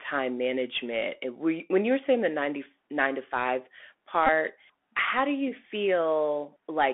time management and we, when you were saying the 99 to 5 part how do you feel like